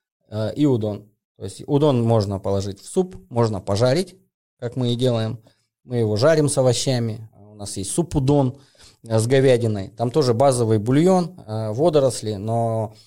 и удон. То есть удон можно положить в суп, можно пожарить, как мы и делаем. Мы его жарим с овощами. У нас есть суп удон э, с говядиной. Там тоже базовый бульон, э, водоросли, но